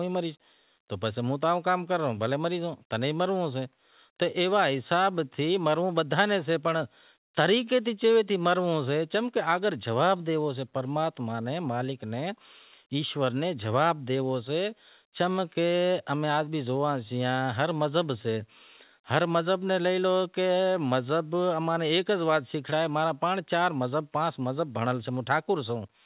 بھی مریس تو ہوں تاں ای کام کراں بھلی مری زاں تو ایوا حساب تھی مرنڑو بدہاں نیں سے پر طریقے چیوے سیں مرنڑو سے چمکہ اگر جواب ڈینڑو سے پرماتما نیں مالک نیں ایشور نیں جواب ڈینڑو سے چمکہ امیں آز بھی زوئاسیئاں ہر مذہب سے پر مذہب نیں لے لو کہ مذہب اماں نیں ایک ہی وات شیکاڑوے، ماں را آپ چار مذہب، پانس مذہب بھنڑنل سیں